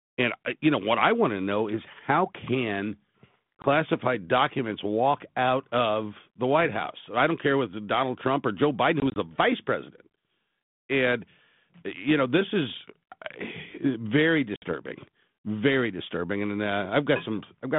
And uh, you know what I want to know is how can classified documents walk out of the White House. I don't care whether Donald Trump or Joe Biden, who is the vice president. And, you know, this is uh, very disturbing, very disturbing. And uh, I've got some I've got